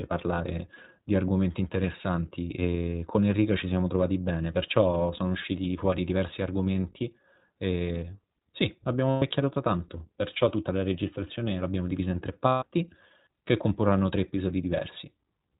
parlare di argomenti interessanti e con Enrica ci siamo trovati bene, perciò sono usciti fuori diversi argomenti e sì, abbiamo chiacchierato tanto, perciò tutta la registrazione l'abbiamo divisa in tre parti che comporranno tre episodi diversi.